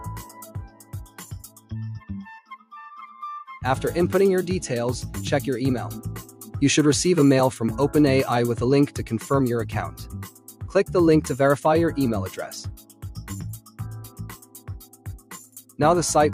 After inputting your details, check your email. You should receive a mail from OpenAI with a link to confirm your account. Click the link to verify your email address. Now the site